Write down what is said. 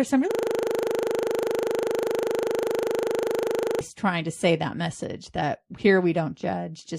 there's some really trying to say that message that here we don't judge just